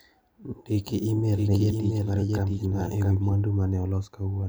Ndiki imel ne jatich mar kambi na ewi mwandu mane okano